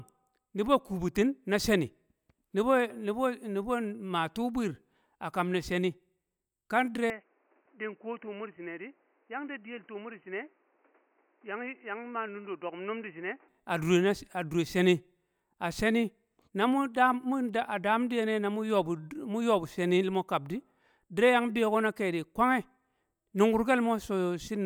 ni̱bi̱ wu ku̱u̱ bu̱tti̱n na she̱ni ni̱bi̱ we̱-nibi we ma tu̱ bwi̱r a kam ne̱ she̱ni̱, kan di̱re̱ nku̱we tuu mu̱di̱ shi̱ne̱ di̱, yang de̱ di̱ye̱l. tu̱ mu̱ di̱ shi̱ ne, yang ma nunde̱ do̱kum nin di shi̱ ne̱ a du̱re̱ na a du̱re̱ she̱ni̱ a she̱ ni na mu dam- mu̱n dam a dam di̱ye̱ne̱ mu̱n yo bu she̱ni̱l mo̱ kab di̱ di̱re yang bi̱yo̱ko̱ na ke̱di̱ kwangke̱, nu̱ngur kelmo̱ so